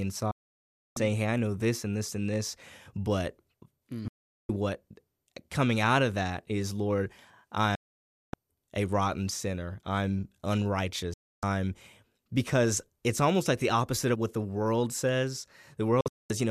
inside saying, "Hey, I know this and this and this," but mm-hmm. what coming out of that is, "Lord, I'm a rotten sinner. I'm unrighteous. I'm because it's almost like the opposite of what the world says. The world says, you